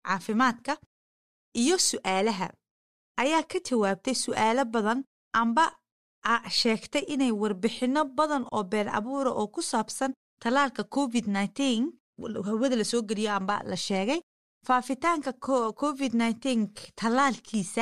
caafimaadka iyo su'aalaha ayaa ka jawaabtay su'aalo badan amba sheegtay inay warbixino badan oo been abuura oo ku saabsan tallaalka covid hawada lasoo geliyo amba la sheegay Faafitaanka COVID-19 tallaalkiisa